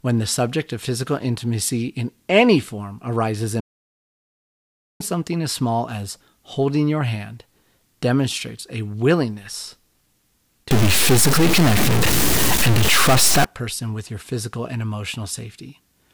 when the subject of physical intimacy in any form arises in something as small as holding your hand demonstrates a willingness to be physically connected and to trust that person with your physical and emotional safety.